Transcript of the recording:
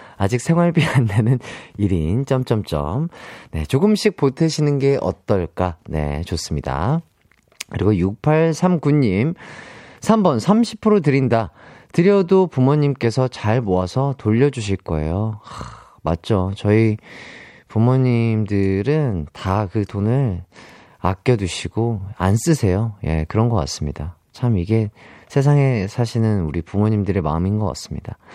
아직 생활비 안 내는 1인 점점점. 네, 조금씩 보태시는 게 어떨까? 네, 좋습니다. 그리고 6839 님. 3번 30% 드린다. 드려도 부모님께서 잘 모아서 돌려주실 거예요. 하, 맞죠. 저희 부모님들은 다 그 돈을 아껴두시고 안 쓰세요. 예, 그런 것 같습니다. 참 이게 세상에 사시는 우리 부모님들의 마음인 것 같습니다.